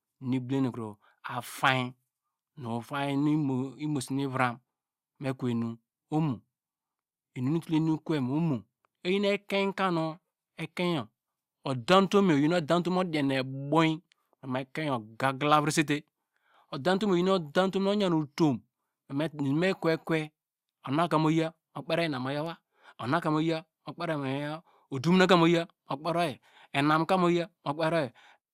inum nu itul afainyi, nu utanny nu imosi nu iviram me kwe enu omo. Oyin ekein ka nu odam tumo yor, oyi odain tum nu mor diany eboyi, ma ekein oga, gla vreaite, odam tum yor oyin odam tum nu oyan otum, inum me kwe, kwe, ona ka mu yaw wa; odumuna ka mu kperi oyi, enam ka mu kperi oyi